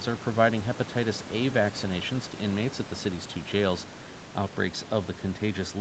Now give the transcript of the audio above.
are providing hepatitis A vaccinations to inmates at the city's two jails. Outbreaks of the contagious